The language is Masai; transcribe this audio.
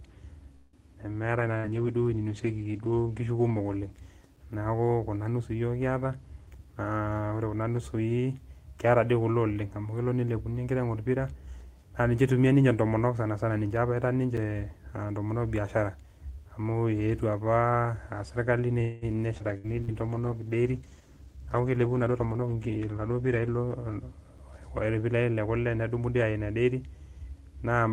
nemeetae naa eweji duo nenosieki nkishu kumok oleng ,neeku Kuna nusui yiok kiata naa ore kuna nusui keeta doi kule oleng amu kelo nelepuni enkiteng orpira naa ninye eitumiyia ntomonok sanisana ninche ataa apa ninche ntomonok biashara, amu eetuo apa serkali neshetakini ntomonok dairy neeku keleopu naduo tomonko irpirai lekule nedumu aya ina dairy naa